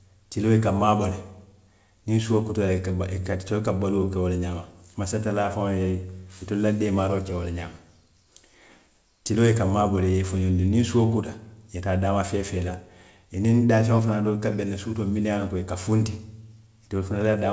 tiloo i ka maabo le, niŋ suo kuuta le i ka itelu tka baluo ke wo le ñaama, mansa tallaa faŋo ye itelu la deemaaroo ke wo le ñaama, tiloo i ka maabo le, i ye i fo ñondiŋ niŋ suo kuuta, i ye taa daama feefee la, i niŋ daafeŋo fanaŋ doolu ka beŋ ne suutoo minnu a loŋ suutoo i ka funti, itelu fanaŋ na daama